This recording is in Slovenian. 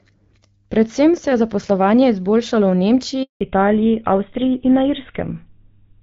Predvsem se je zaposlovanje izboljšalo v Nemčiji, Italiji, Avstriji in na Irskem.